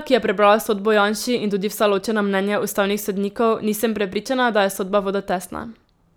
ki je prebrala sodbo Janši in tudi vsa ločena mnenja ustavnih sodnikov, nisem prepričana, da je sodba vodotesna.